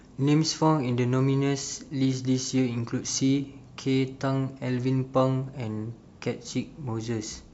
Names found in The nominees' list This Year include C K Tang Alvin Pang and Catchick Moses